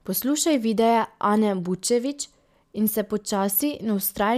Poslušaj videe Ane Bučević in se počasi in vztrajno